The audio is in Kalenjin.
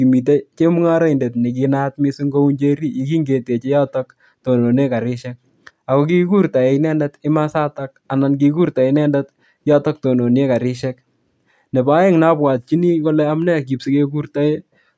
kokimiten chemungoroindet nekinaat missing kou njeri yekin keteche yotok tononen garishek ako kikurtoen inendet kimasotok anan kikurtoen inendet yotok tononen garishek nepo oeng neobwotyinin kole amunee sikekurtoen